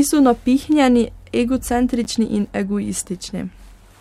Niso napihnjeni, egocentrični in egoistični.